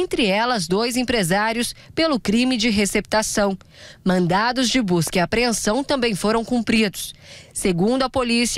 entre elas dois empresários, pelo crime de receptação. Mandados de busca e apreensão também foram cumpridos. Segundo a polícia,